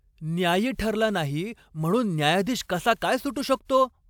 न्यायी ठरला नाही म्हणून न्यायाधीश कसा काय सुटू शकतो?